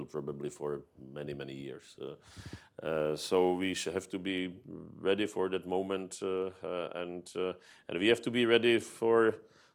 probably for many, many years. Uh, so we have to be ready for that moment, uh, uh, and and we have to be ready for